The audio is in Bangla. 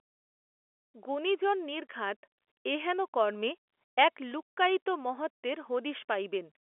গুণিজন নির্ঘাত এহেন কর্মে এক লুক্কায়িত মহত্ত্বের হদিশ পাইবেন